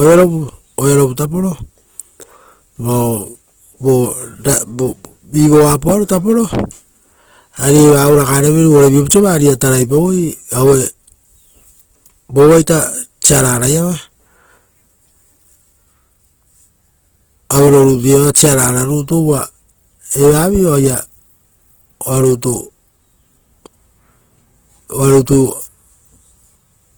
oearovu taporo ari eva ouragarevere uvare osia vari-ia tarai pauei voyaita siarara iava, auero rutu siara raiava. Uva eva vi oa rutupa ruipaparaveira.